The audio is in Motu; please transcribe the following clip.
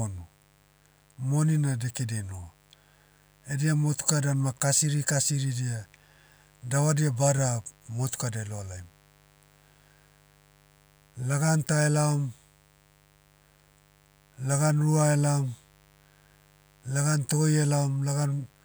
honu. Moni na dekediai noho. Edia motuka dan ma kasiri kasiridia, davadia bada, motukade eloa laim. Lagan ta elaom, lagan rua elaom, lagan toi elaom lagan,